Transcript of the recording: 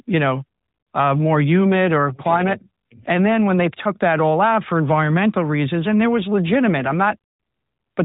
you know, uh, more humid or climate. And then when they took that all out for environmental reasons, and there was legitimate, I'm not, but